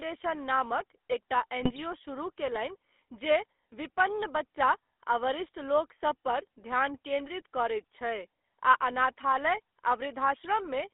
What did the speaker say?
foundation नामक एकटा NGO शुरू कयलनि जे विपन्न बच्चा आ वरिष्ठ लोकसभ पर ध्यान केन्द्रित करैत छै, आ अनाथालय आ वृद्धाश्रम मे